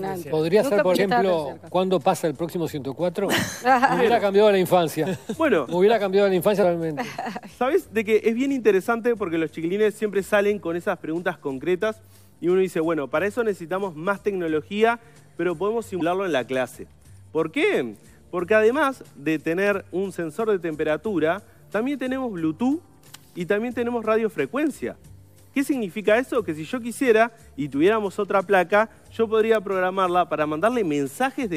Podría ser, por ejemplo, cuándo pasa el próximo 104. Me hubiera cambiado la infancia. Bueno. Me hubiera cambiado la infancia totalmente. ¿Sabes? De que es bien interesante porque los chiquilines siempre salen con esas preguntas concretas y uno dice, bueno, para eso necesitamos más tecnología, pero podemos simularlo en la clase. ¿Por qué? Porque además de tener un sensor de temperatura, también tenemos Bluetooth y también tenemos radiofrecuencia. ¿Qué significa eso? Que si yo quisiera y tuviéramos otra placa, yo podría programarla para mandarle mensajes de